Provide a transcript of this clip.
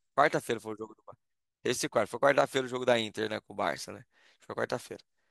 quarta-feira foi o jogo do Barça. Terça e foi quarta-feira o jogo da Inter, né, com o Barça, né? Foi quarta-feira.